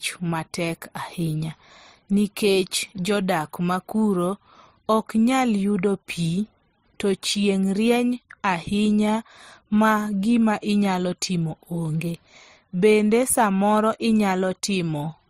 matek ahinya. Nikech jodak makuro ok nyal yudo pi to chieng' rieny ahinya ma gima inyalo timo onge. Bende samoro inyalo timo